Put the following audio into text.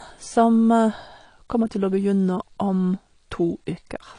Som kommer til å begynne om to uker.